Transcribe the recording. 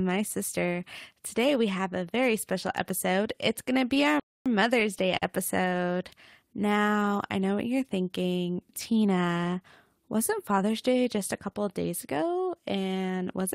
My Sister. Today we have a very special episode. It's going to be our Mother's Day episode. Now, I know what you're thinking. Tina, wasn't Father's Day just a couple of days ago? And wasn't